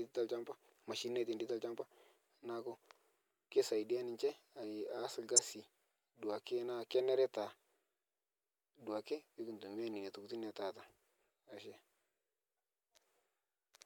tolchamba neeku kisaidia ninche aas orkasi naa kenare duake nikintumia Nena tokitin ee taata